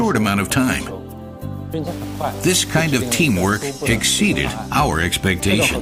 short amount of time. This kind of teamwork exceeded our expectations.